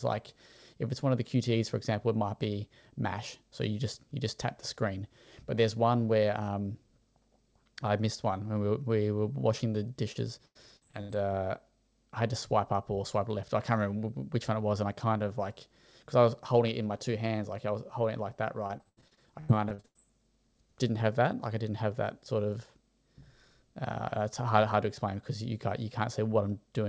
like if it's one of the QTEs, for example, it might be mash. So you just you just tap the screen. But there's one where um, I missed one when we were, we were washing the dishes, and uh, I had to swipe up or swipe left. I can't remember which one it was, and I kind of like because I was holding it in my two hands, like I was holding it like that, right? I kind of didn't have that. Like I didn't have that sort of. Uh, it's hard hard to explain because you can't you can't see what I'm